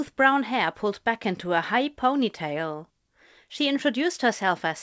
brown hair pulled back into a high ponytail. She introduced herself as